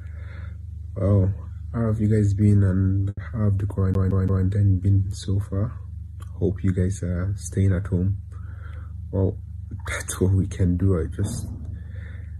Wow how have you guys been and how have the quarantine been so far hope you guys are staying at home well that's what we can do i just